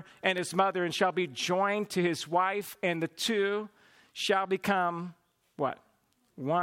and his mother and shall be joined to his wife, and the two shall become what?